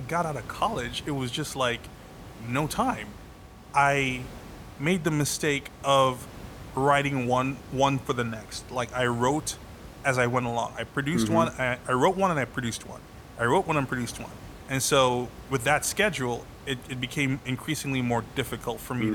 got out of college, it was just like no time. I made the mistake of writing one one for the next. Like I wrote as I went along. I produced mm-hmm. one. I, I wrote one and I produced one. I wrote one and produced one. And so with that schedule, it, it became increasingly more difficult for me